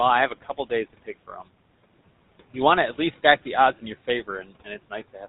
well, I have a couple days to pick from. You want to at least stack the odds in your favor, and, and it's nice to have